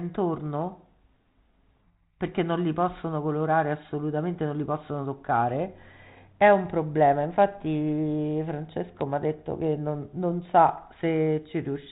intorno, perché non li possono colorare assolutamente, non li possono toccare, è un problema. Infatti Francesco mi ha detto che non, non sa se ci